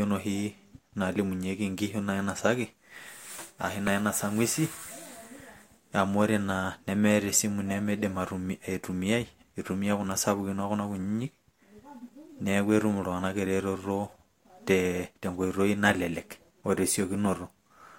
inoshi naalimunyeki nkishu nainosaki, ashu nainosa ng'uesi, amu ore naa nemeta esimu nimidim aitumia kuna sapkin okuna kutitik, neeku etum iltung'anak eretoto tesiokinoto o te nkoitoi nalelek.